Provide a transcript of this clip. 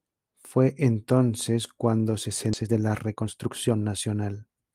Fue entonces cuando se sentaron bases de la Reconstrucción Nacional.